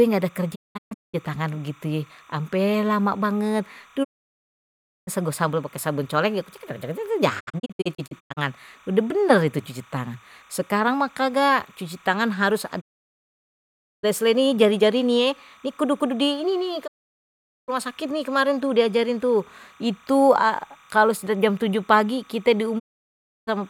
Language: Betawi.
enggak ada kerjaan cuci tangan gitu ye ampe lama banget dulu pakai sabun colek gitu jadi gitu ya cuci tangan, udeh benar benar sekarang mah kagak cuci tangan harus ada sele sele ini jari-jari nih ye kudu kudu di ini nih rumah sakit nih kemarin tuh diajarin tuh itu kalau sudah jam tujuh pagi kita diumumin sama